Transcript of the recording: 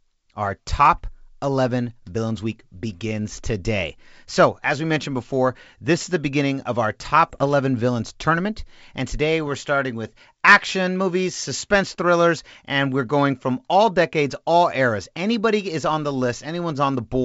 Our top 11 Villains Week begins today. So, as we mentioned before, this is the beginning of our top 11 villains tournament. And today we're starting with action movies, suspense thrillers, and we're going from all decades, all eras. Anybody is on the list, anyone's on the